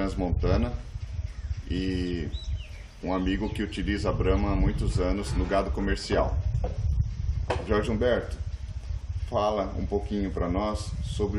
transmontana e um amigo que utiliza a Brahma há muitos anos no gado comercial. Jorge Humberto, fala um pouquinho para nós sobre